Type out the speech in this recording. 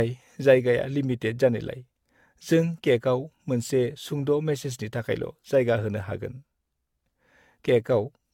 जायगाया लिमिटेड जानायलाय, जों केकआव मोनसे सुंद' मेसेजनि थाखायल' जायगा होनो हागोन। केकआव